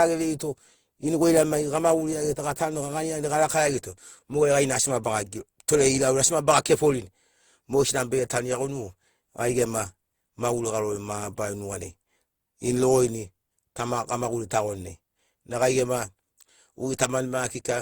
maninai